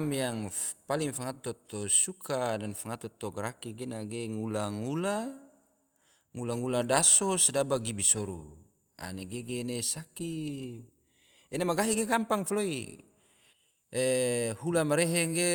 yang paling fangato to suka dan fangato garaki gena ge, ngula-ngula, ngula-ngula daso, sedaba gibi soru, a nege ene saki, ene ma gahi ge gampang foloi, hula ma rehe ge